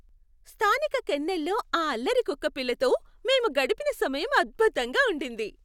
స్థానిక కెన్నెల్లో ఆ అల్లరి కుక్కపిల్లతో మేము గడిపిన సమయం అద్భుతంగా ఉండింది.